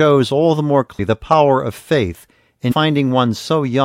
shows all the more clearly the power of faith in finding one so